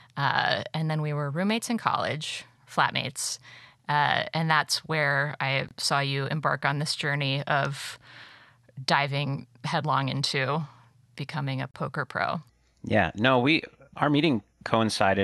Uh, and then we were roommates in college, flatmates. Uh, and that's where I saw you embark on this journey of diving headlong into becoming a poker pro. Yeah. No, we, our meeting coincided